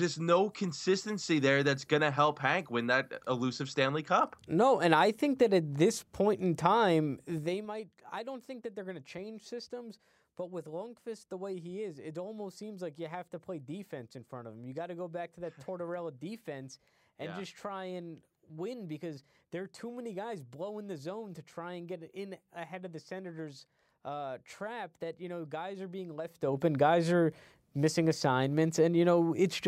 just no consistency there that's going to help Hank win that elusive Stanley Cup. No, and I think that at this point in time, they might. I don't think that they're going to change systems, but with Lundqvist the way he is, it almost seems like you have to play defense in front of him. You got to go back to that Tortorella defense and yeah. just try and win because there are too many guys blowing the zone to try and get in ahead of the Senators' uh, trap. That you know, guys are being left open. Guys are missing assignments. And, you know, it's